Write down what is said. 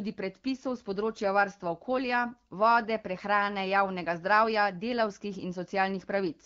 tudi predpisov s področja varstva okolja, vode, prehrane, javnega zdravja, delavskih in socialnih pravic.